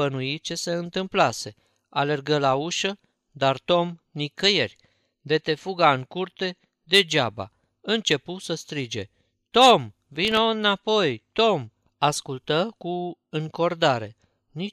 bănui ce se întâmplase. Alergă la ușă, dar Tom nicăieri. De te fuga în curte, degeaba. Începu să strige. Tom, vino înapoi, Tom! Ascultă cu încordare.